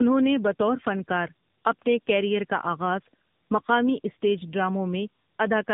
انہوں نے بطور فنکار اپنے کیریئر کا آغاز مقامی اسٹیج ڈراموں میں اداکاری